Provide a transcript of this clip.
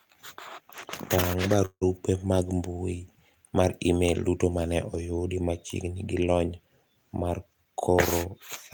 tang' barupe mag mbui mar email duto mane oyudi machiegni gi lony mar koro